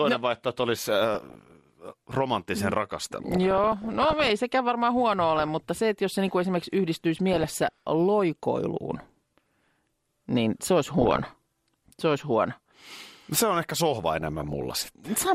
Toinen no. vaihtoehto olisi äh, romanttisen mm. rakastelun. Joo, no ei sekään varmaan huono ole, mutta se, että jos se niin kuin esimerkiksi yhdistyisi mielessä loikoiluun, niin se olisi huono. Se olisi huono. Se on ehkä sohva enemmän mulla sitten. Sama.